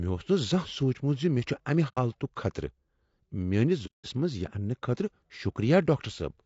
مےٚ اوس نہٕ زانہہ سوچمت ز مےٚ چھ امہ حالتک خطرٕ۔ میٲنس زۄنس منٛز یہ اننہٕ خٲطرٕ شکریہ، ڈاکٹر صٲب۔